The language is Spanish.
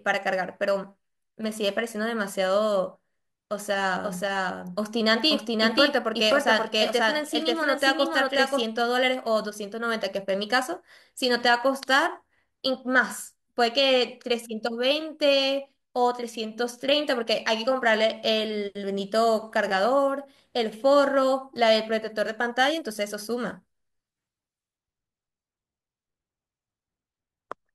para cargar, pero me sigue pareciendo demasiado, o sea, obstinante y, y fuerte porque, o sea, el teléfono en sí mismo no te va a costar 300 dólares o 290 que fue mi caso, sino te va a costar in- más. Puede que 320 o 330 porque hay que comprarle el bendito cargador, el forro, la, el protector de pantalla, entonces eso suma.